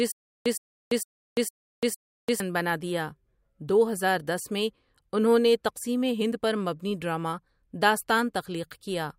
بنا دیا دو ہزار دس میں اُنہوں نے تقسیمِ ہند پر مبنی ڈرما داستان تخلیق کیا ۔